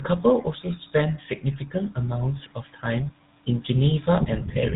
couple also spent significant amounts of time in Geneva and